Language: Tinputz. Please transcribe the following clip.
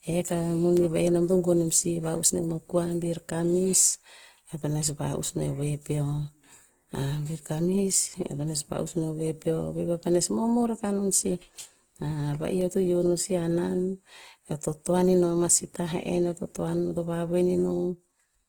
hek a moni veh nom to gon nem sih, va'us nem o kua kamis, eo to nes va'us no e voe peo, voe peo panes momor akah non sih va'ih eoto iyo no sih hanan, eoto toan ino amasi tah'en, eo to toan, eo to vavoen ino,